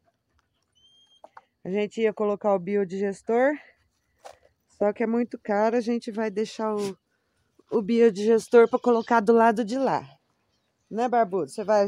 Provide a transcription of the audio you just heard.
A gente ia colocar o biodigestor, só que é muito caro, a gente vai deixar o, o biodigestor para colocar do lado de lá. Né, Barbudo? Você vai